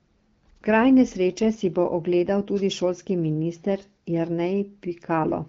Kraj nesreče si bo ogledal tudi šolski minister Jernej Pikalo.